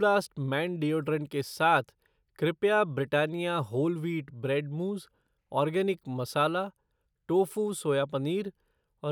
blast man deodorant के साथ कृपया Britannia whole wheat bread mousse, organic masala tofu, soya paneer और